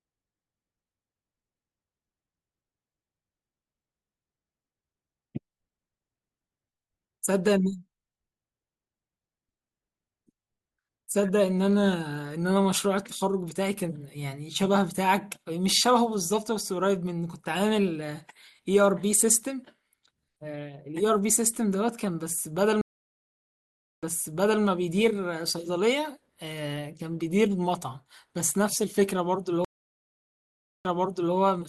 تصدق ان تصدق ان انا ان انا مشروع التخرج بتاعي كان يعني شبه بتاعك مش شبهه بالظبط بس قريب منه كنت عامل اي ار بي سيستم الاي ار بي سيستم دوت كان بس بدل ما بيدير صيدليه آه، كان بيدير مطعم بس نفس الفكره برضو اللي هو